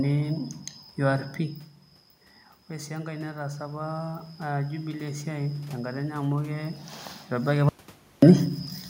URP ore sii enkae netaasa apa Jubilee esiai tenkata enye amu itobira apa